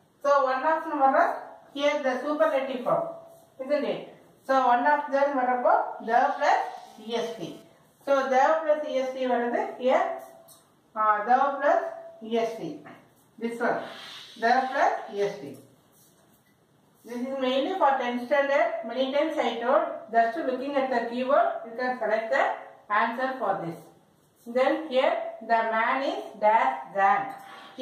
So one of number here the superlative form. Isn't it? So one of the வரப்போ the plus est. So the plus est வருது here Ah uh, the plus est. This one. The plus est. This is mainly for 10th standard. Many times I told, just looking at the keyword, you can select the answer for this. Then here, the man is that than.